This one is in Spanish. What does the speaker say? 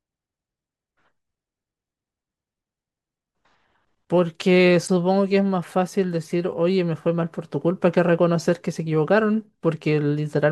Porque supongo que es más fácil decir, oye, me fue mal por tu culpa, que reconocer que se equivocaron, porque literalmente